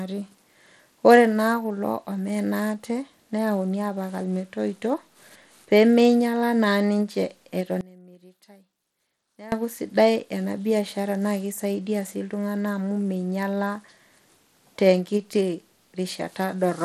ore na kulo omena ake neyauni apik metoito pemeinyala na ake nincheetom emiritae neaku esidai enabiashara amu kisaidia ltunganak amu minyala tenkiti rishata dorop.